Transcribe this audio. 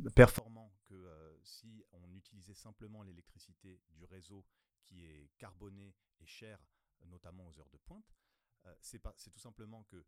performant que si on utilisait simplement l'électricité du réseau qui est carbonée et chère, notamment aux heures de pointe, c'est tout simplement que